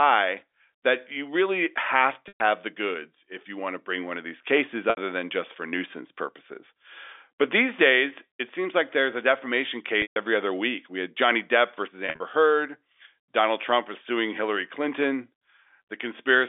high that you really have to have the goods if you want to bring one of these cases other than just for nuisance purposes. But these days, it seems like there's a defamation case every other week. We had Johnny Depp versus Amber Heard, Donald Trump was suing Hillary Clinton, the conspiracy